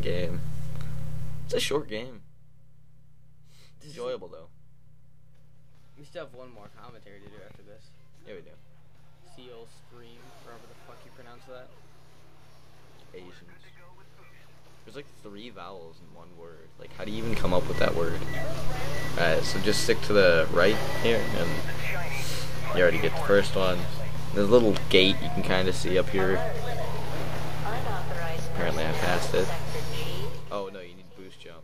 game. It's a short game. It's enjoyable though. We still have one more commentary to do after this. Yeah, we do. Seal Scream, however the fuck you pronounce that. Asians. There's like three vowels in one word. Like, how do you even come up with that word? Alright, so just stick to the right here, and you already get the first one. There's a little gate you can kind of see up here. Apparently I passed it. Oh no, you need boost jump,